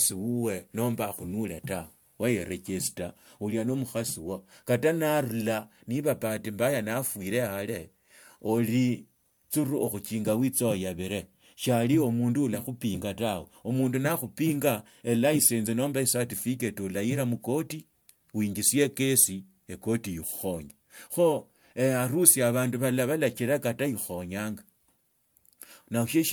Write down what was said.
wuwo nomba akhunule tawe wairagistar ulia nomukhasi wo, kata niyarula niba bahati mbaya niyaarwira yale oli thuru okhuchinya oitsa oyabire shiali omundu olakhupinga tatwe omundu naakho pinga elicence nomba e certificate orahila mu koti uinjisie ekasi ekoti ikhukhonge kho, harusi abandu balala balachira kata ikhonyanhira nashio